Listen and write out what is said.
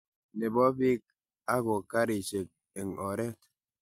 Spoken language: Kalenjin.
nebo biik ago karishek eng oret